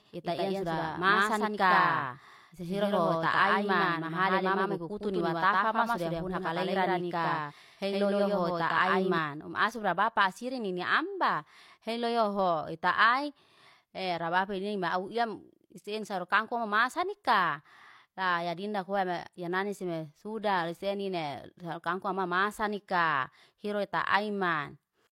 ita iyan suda masa nika, sisiro ho ta aima mahale mamai kukutuni watamaf suda huna hakalai ranika. Heloy yo ho ta aiman, om asru bapasiri nini ambaa. Heloy ho ita ai, era bafi ni ma au iyam, esensaro kangkungo masaa nika. Kaya ya dindak weme, yanani seme suda lesenin ne hayur kangkunga mamasa nika, hiro'o taiman.